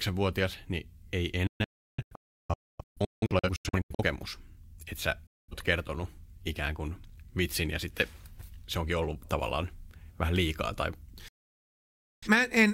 yhdeksänvuotias, niin ei enää. Uh, onko sulla joku semmoinen kokemus, että sä oot kertonut ikään kuin vitsin ja sitten se onkin ollut tavallaan vähän liikaa tai... mä en,